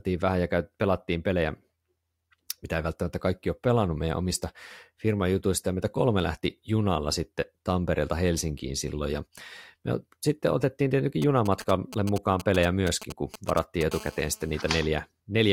vähän ja pelattiin pelejä, mitä ei välttämättä kaikki ole pelannut meidän omista firmajutuista, ja mitä kolme lähti junalla sitten Tampereelta Helsinkiin silloin, ja me sitten otettiin tietenkin junamatkalle mukaan pelejä myöskin, kun varattiin etukäteen sitten niitä neljä, neljä